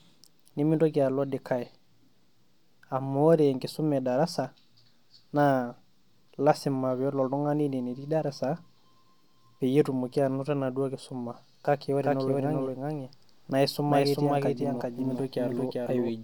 nimintoki aloo dikaii amu oore enkisuna edarasa naa lasima piilo darasa petumoki anoto enaduoo kisuma kake wore enoloing'ange naisumaa ake itii enkaji